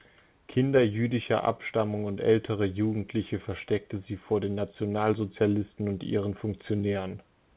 Kinder jüdischer Abstammung und ältere Jugendliche versteckte sie vor den Nationalsozialisten und ihren Funktionären.